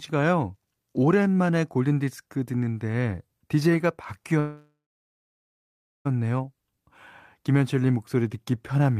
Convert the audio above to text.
씨가요. 오랜만에 골든디스크 듣는데 DJ가 바뀌었네요. 김현철님 목소리 듣기